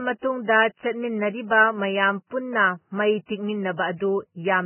ꯃꯇꯨꯡꯗ ꯆꯠꯃꯤꯟꯅꯔꯤꯕ ꯃꯌꯥꯝ ꯄꯨꯟꯅ ꯃꯩ ꯇꯤꯛꯃꯤꯟꯅꯕ ꯑꯗꯨ ꯌꯥꯝ